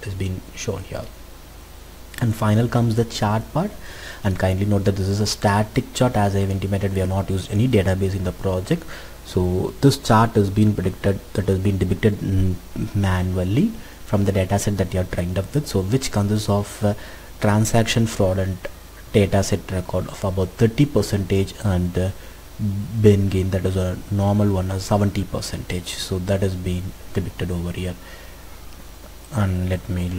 is being shown here and final comes the chart part and kindly note that this is a static chart as I have intimated we have not used any database in the project so this chart has been predicted that has been depicted manually from the dataset that you are trained up with so which consists of uh, transaction fraud and dataset record of about 30 percentage and uh, benign that is a normal one a 70 percentage so that is being depicted over here and let me